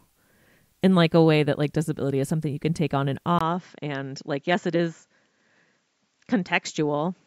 in like a way that like disability is something you can take on and off and like yes it is contextual